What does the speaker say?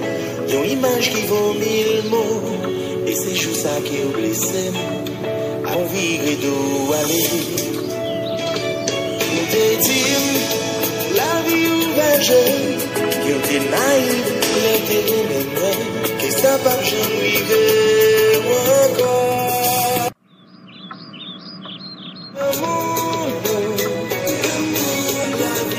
une image qui vaut mille mots. Et c'est juste ça qui est blessé, avant vivre et d'où aller. On te dit, la vie ouverte, que t'es naïf, Qu'est-ce que ça va jamais.